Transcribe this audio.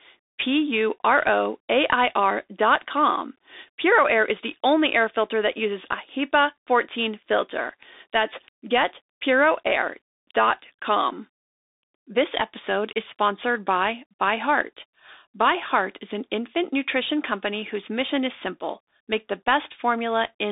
P U R O A I R.com. Puro Air is the only air filter that uses a HEPA 14 filter. That's getpuroair.com. This episode is sponsored by ByHeart. By Heart is an infant nutrition company whose mission is simple make the best formula in